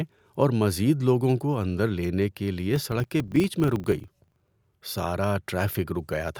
اور مزید لوگوں کو اندر لینے کے لیے سڑک کے بیچ میں رک گئی۔ سارا ٹریفک رک گیا